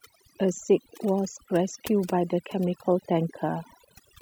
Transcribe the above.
A sixth was rescued by the chemical tanker